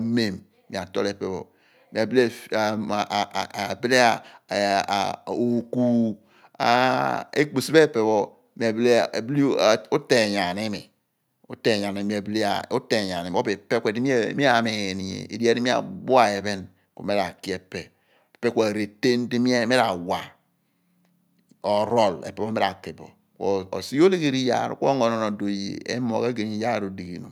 amem mi abile okuugh ekpisi pho abile uteeny aani imi ko bo ipe ku idi mi to bo ku aghi bo epe pho ipe ku areten di mi ra wa orol epe pho mi ra ki bo. osighe oleghen yaar ku ongo oye emoogh maar odighinom.